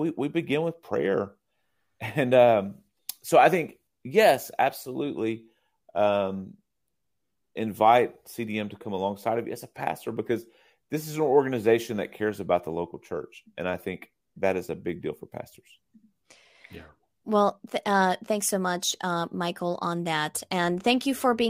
we we begin with prayer. And um, so I think yes, absolutely. Um, invite CDM to come alongside of you as a pastor because this is an organization that cares about the local church. And I think that is a big deal for pastors. Yeah. Well, th- uh, thanks so much, uh, Michael, on that, and thank you for being